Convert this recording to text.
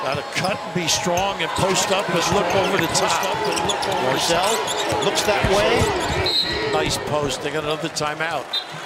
Got to cut and be strong and post up and look over the top. Morsell looks that way. Nice post. They got another timeout.